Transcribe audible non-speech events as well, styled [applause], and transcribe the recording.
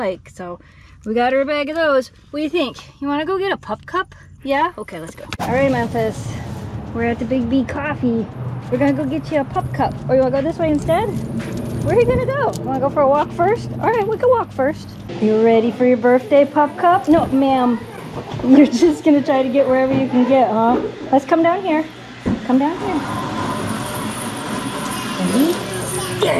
like. So we got her a bag of those. What do you think? You want to go get a pup cup? Yeah? Okay, let's go. All right, Memphis. We're at the Biggby Coffee. We're going to go get you a pup cup. Or oh, you want to go this way instead? Where are you going to go? want to go for a walk first? All right, we can walk first. You ready for your birthday pup cup? No, ma'am. [laughs] You're just gonna try to get wherever you can get, huh? Let's come down here. Come down here. Ready?